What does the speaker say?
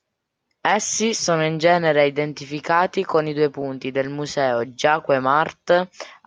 Essi sono in genere identificati con i due putti del Museo Jacquemart-André